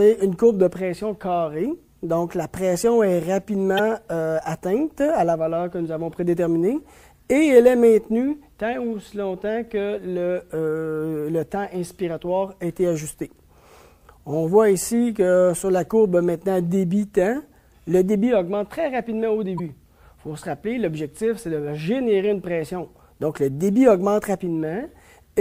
c'est une courbe de pression carrée. Donc, la pression est rapidement euh, atteinte à la valeur que nous avons prédéterminée et elle est maintenue tant ou si longtemps que le, euh, le temps inspiratoire a été ajusté. On voit ici que sur la courbe maintenant débit-temps, le débit augmente très rapidement au début. Il faut se rappeler, l'objectif, c'est de générer une pression. Donc, le débit augmente rapidement et